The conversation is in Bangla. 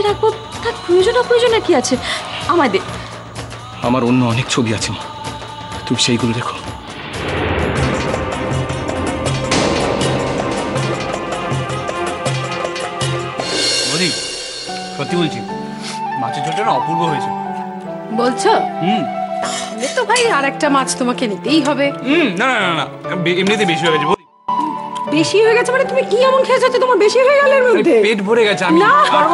রাখবো তার প্রয়োজন অপ্রয়োজন কি আছে আমাদের আমার অন্য অনেক ছবি আছে মা তুমি সেইগুলো দেখো সত্যি বলছি মাছের ঝোলটা না অপূর্ব হয়েছে বলছো হুম তাহলে তো ভাই আর একটা মাছ তোমাকে নিতেই হবে হুম না না না এমনিতে বেশি হয়ে গেছে বেশি হয়ে গেছে মানে তুমি কি এমন খেয়েছো যে তোমার বেশি হয়ে গেল এর মধ্যে পেট ভরে গেছে আমি না পরবতে